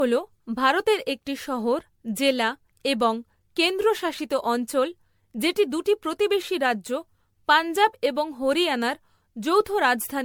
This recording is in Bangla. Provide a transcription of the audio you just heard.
হল ভারতের একটি শহর, জেলা এবং কেন্দ্রশাসিত অঞ্চল যেটি দুটি প্রতিবেশী রাজ্য পাঞ্জাব এবং হরিয়ানার যৌথ রাজধানী